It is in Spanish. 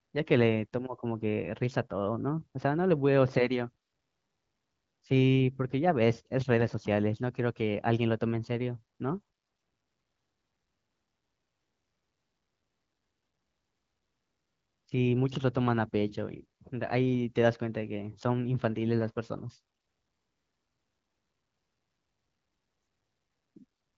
ya que le tomo como que risa a todo, ¿no? O sea, no le veo serio. Sí, porque ya ves, es redes sociales, no quiero que alguien lo tome en serio, ¿no? Sí, muchos lo toman a pecho y ahí te das cuenta de que son infantiles las personas.